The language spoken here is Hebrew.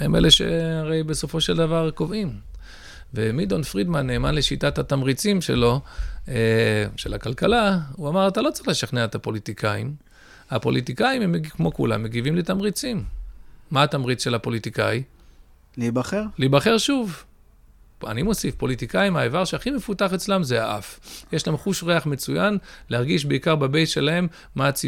הם אלה שהרי בסופו של דבר קובעים. ומידון פרידמן נאמן לשיטת התמריצים שלו, אה, של הכלכלה, הוא אמר, אתה לא צריך לשכנע את הפוליטיקאים. הפוליטיקאים, הם כמו כולם, מגיבים לתמריצים. מה התמריץ של הפוליטיקאי? להיבחר. להיבחר שוב. אני מוסיף, פוליטיקאים, האיבר שהכי מפותח אצלם זה האף. יש להם חוש ריח מצוין להרגיש בעיקר בבייס שלהם מה